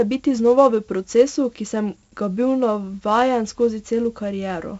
biti znova v procesu, ki sem ga bil navajen skozi celo kariero.